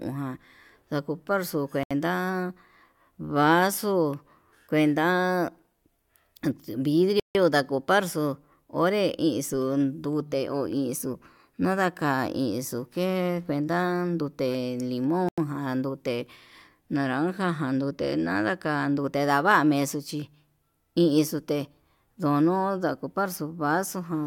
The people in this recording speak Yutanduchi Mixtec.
ndakuparxu cuenta vaso cuenta vidrio parxo onré irxo'o, ndute ho ixo'o nadaka ixo'o k'e cuenta ndan ndute limón ján ndute naranja jan ndute nandaka ndute ndava'a nexo'o chi iin xute, ndono ndakupar tuu vaso ján